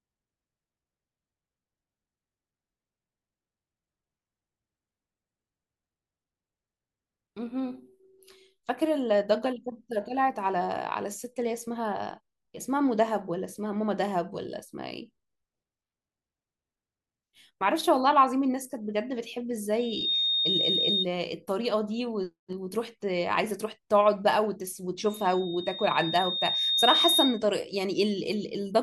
مهم. فاكر الضجه اللي كانت طلعت على على الست اللي هي اسمها اسمها ام دهب ولا اسمها ماما دهب ولا اسمها ايه معرفش والله العظيم الناس كانت بجد بتحب ازاي ال ال ال الطريقة دي و- وتروح ت- عايزة تروح تقعد بقى وتس وتشوفها وتاكل عندها وبتاع بصراحة حاسة ان طريق يعني ال ال الضجة